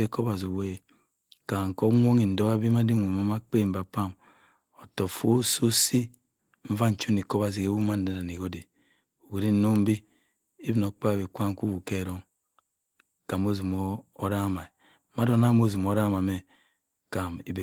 ekubase ewoh. Kam owongha itoka beh odi-oa ma akpen beh pam ottok fu osi-osi effa nfuna ecuba-isi ke ewo made ne ku-ose. okwiri mrombi obin okpabi kwan kwo owe ke erongh kam otima. Osama. Kam